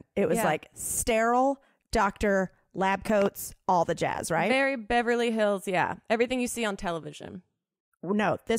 it was yeah. like sterile doctor lab coats all the jazz right very beverly hills yeah everything you see on television no this